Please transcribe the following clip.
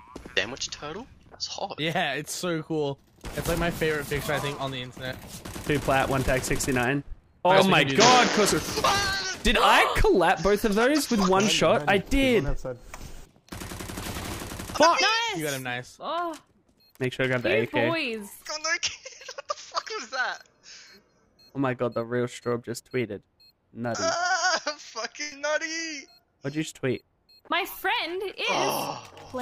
damage turtle? That's hot. Yeah, it's so cool. It's like my favorite picture, I think, on the internet. Two plat, one tag 69. Oh my god, ah! Did I collapse both of those with one shot? I did. Fuck! Nice. You got him nice. Oh. Make sure I got the AK. boys. Got no what the fuck was that? Oh my god, the real strobe just tweeted. Nutty. Ah, fucking nutty! What'd you just tweet? My friend is oh,